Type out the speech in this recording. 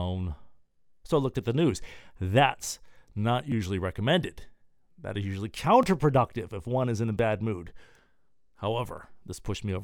alone. So I looked at the news. That's not usually recommended. That is usually counterproductive if one is in a bad mood. However, this pushed me over